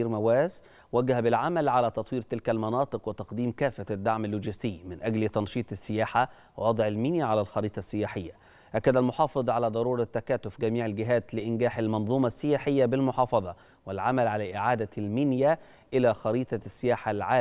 مواس وجه بالعمل على تطوير تلك المناطق وتقديم كافة الدعم اللوجستي من أجل تنشيط السياحة ووضع المنيا على الخريطة السياحية أكد المحافظ على ضرورة تكاتف جميع الجهات لإنجاح المنظومة السياحية بالمحافظة والعمل على إعادة المنيا إلى خريطة السياحة